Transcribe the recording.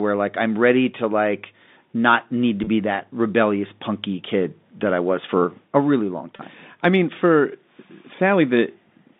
where like I'm ready to like not need to be that rebellious punky kid that I was for a really long time. I mean, for Sally, the